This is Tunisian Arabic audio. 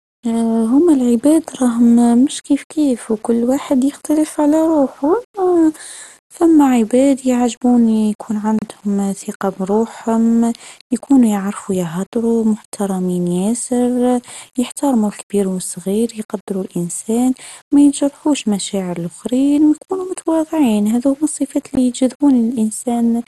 آ هم العباد راهم مش كيف-كيف وكل واحد يختلف على روحو ثم-ثم عباد يعجبوني يكون عندهم ثقة بروحهم يكونو يعرفو يهضرو محترمين ياسر يحترمو الكبير والصغير يقدرو الإنسان ما ينجرحوش مشاعر الآخرين يكونوا متواظعين هذا هم الصفات اللى يجذبنى للإنسان